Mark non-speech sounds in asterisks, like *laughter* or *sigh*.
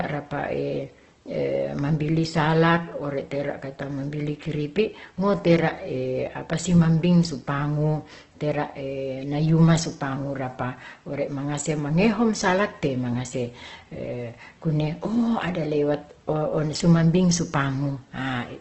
rapa *hesitation* mambili salak ore' tera kata mambili kiripik ngotera' apasi mambing su pangu tera' nayuma su pangu rapa ore mangase mangehom salak te mangase *hesitation* kune oo ada lewat onsumambing su pangu haa